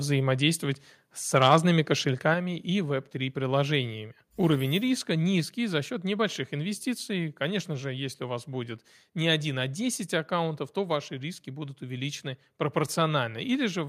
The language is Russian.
взаимодействовать с разными кошельками и Web3 приложениями. Уровень риска низкий за счет небольших инвестиций. Конечно же, если у вас будет не один, а 10 аккаунтов, то ваши риски будут увеличены пропорционально. Или же